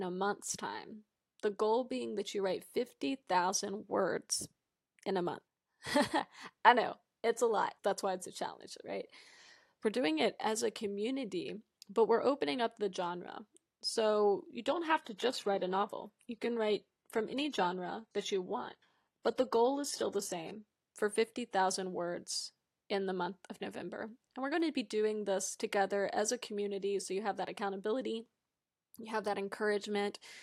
a month's time. The goal being that you write 50,000 words in a month. I know, it's a lot. That's why it's a challenge, right? We're doing it as a community, but we're opening up the genre. So you don't have to just write a novel, you can write from any genre that you want. But the goal is still the same for 50,000 words in the month of November. And we're going to be doing this together as a community so you have that accountability, you have that encouragement,